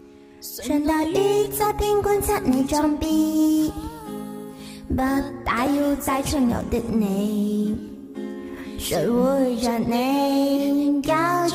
常台演出边观察你装逼，不打腰带穿牛的你，谁会像你搞足